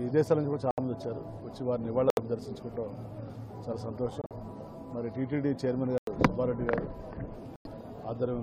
విదేశాల నుంచి కూడా చాలామంది వచ్చారు వచ్చి వారిని ఇవాళ రేపు దర్శించుకోవడం చాలా సంతోషం మరి టీటీడీ చైర్మన్ గారు సుబ్బారెడ్డి గారు ఆధ్వర్యంలో